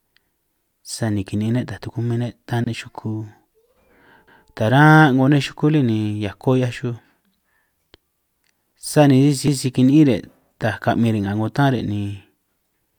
sani kini'in ne' taj tukumin ne' tán ne' xuku, taran' 'ngo nej xuku lí ni hiako 'hiaj xuj sani sisi kini'ín re' taj ka'min re' nga 'ngo tán re', ni